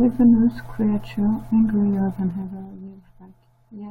ravenous creature, angrier than ever, yells back: Yes,